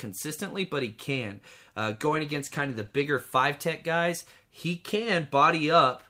consistently, but he can. Uh, going against kind of the bigger five tech guys, he can body up,